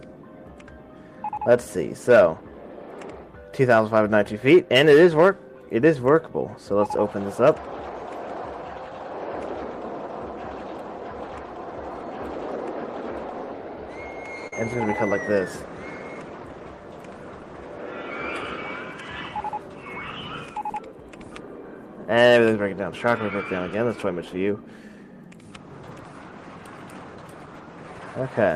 Let's see, so 2,592 feet, and it is work it is workable. So let's open this up. And it's gonna be cut like this. Everything's breaking down. Shockwave broke down again. That's too much for you. Okay.